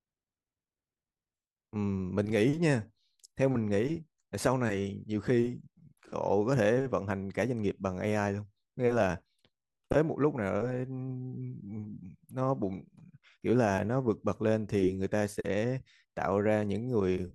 Ừm, mình nghĩ nha theo mình nghĩ là sau này nhiều khi cậu có thể vận hành cả doanh nghiệp bằng AI luôn nghĩa là tới một lúc nào đó nó bùng kiểu là nó vượt bậc lên thì người ta sẽ tạo ra những người